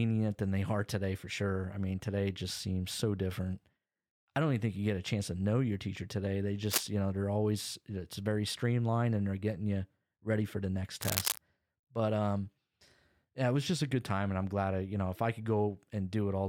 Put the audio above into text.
lenient than they are today, for sure. I mean, today just seems so different. I don't even think you get a chance to know your teacher today. They just, you know, they're always it's very streamlined, and they're getting you ready for the next test. But um, yeah, it was just a good time, and I'm glad I, you know, if I could go and do it all